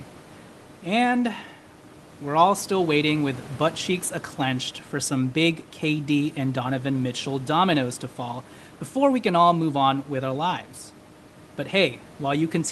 and we're all still waiting with butt cheeks clenched for some big KD and Donovan Mitchell dominoes to fall before we can all move on with our lives. But hey, while you continue